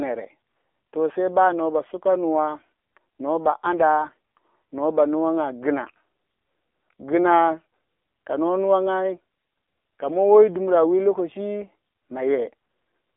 nere ba nor ba suka nuwa nor ba anda nor ba nuwanga gina gina ka nor nuwongai kama wei dimbir wi lokoshi ma ye